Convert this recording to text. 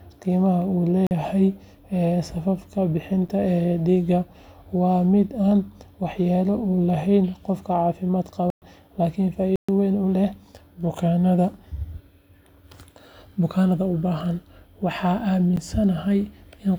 qiimaha uu leeyahay samafalka. Bixinta dhiigga waa mid aan waxyeello u lahayn qofka caafimaad qaba, laakiin faa’iido weyn u leh bukaanada u baahan. Waxaan aaminsanahay in